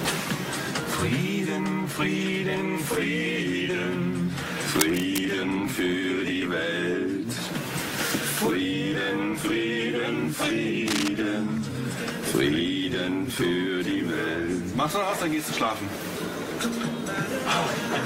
Frieden, Frieden, Frieden, Frieden für die Welt. Frieden, Frieden, Frieden, Frieden für die Welt. Mach's noch aus, dann gehst du schlafen. Ein